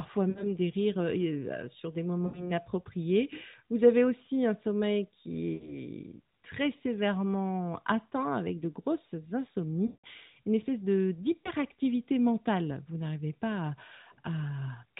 parfois des rires sur des moments inappropriés vous avez aussi un sommeil qui est très sévèrement atteint avec de grosses insomnies une espèce de d'hyperactivité mentale. Vous n'arrivez pas à,